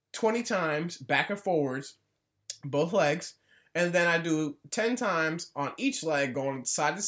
20 times back and forwards, both legs, and then I do 10 times on each leg going side to